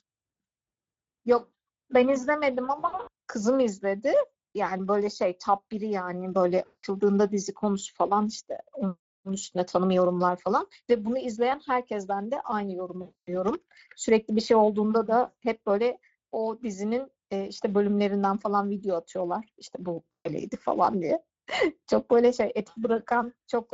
Yok ben izlemedim ama kızım izledi. Yani böyle şey top biri yani böyle açıldığında dizi konusu falan işte onun üstüne tanım yorumlar falan. Ve bunu izleyen herkesten de aynı yorumu duyuyorum. Sürekli bir şey olduğunda da hep böyle o dizinin e, işte bölümlerinden falan video atıyorlar. İşte bu böyleydi falan diye. Çok böyle şey etki bırakan çok